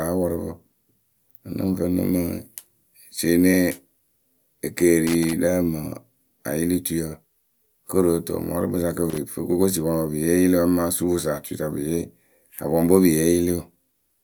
láa pɔrʊ pɨ. Nɨ ŋ fɨ nɨ mɨ cɩɩnɩ ekeerii lǝ ma ayɩlɩtuyǝ koru otoŋ mɔɔrʊkpǝ sa kɨ pɨ fɨ kokosipɔŋpǝ pɨ yee yɩlɩwǝ amaa supʊsatuyǝ sa pɨ yee apɔŋpǝ we pǝ yee yɩlɩwǝ.